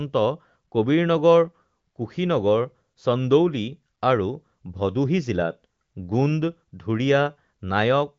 সন্ত কবীৰনগৰ, কুশীনগৰ, চন্দৌলী আৰু ভদোহী জিলাত গোণ্ড, ধুৰিয়া, নায়ক,